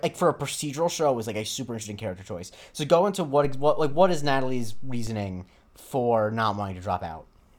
for a procedural show is like a super interesting character choice. So go into what what like what is Natalie's reasoning for not wanting to drop out?